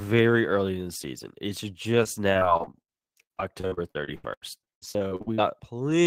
very early in the season. It's just now October 31st. So we got plenty